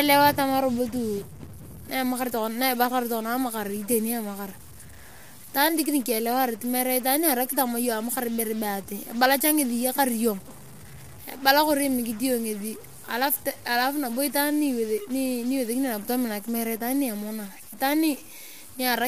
kielewa tama tobo tu nebakar tokono amakari iteni emakar. Itaan jik nielewarit meere itaani niarai nitoma yong imakar ibere be ati ebala cha nges lyakar ying ebala kori imikit iyong ngesi. Alf nabo itaan niwesekini nabo tomikan meere itaan niemona. itaan niarai